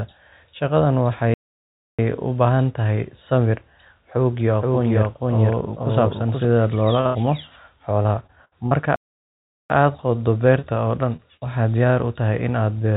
Shaqadan waxay u baahan tahay sabir, xoog, iyo aqoon yar oo ku saabsan sida loola dhaqmo xoolaha. Marka aad qoddo beerta oo dhan, waxaad diyaar u tahay in aad ku